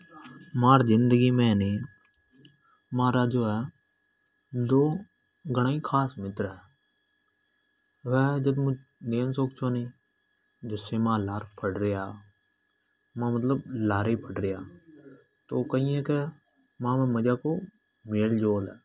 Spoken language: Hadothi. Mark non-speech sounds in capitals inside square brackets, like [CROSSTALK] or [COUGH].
मारी जिंदगी मे है नी दो म्हारा घणा ही खास मित्र है। मुं जद नेन सो छो जद से ही मारे लारे पढ़ [NOISE] रया। तो मामे मजा को मेल जौल है।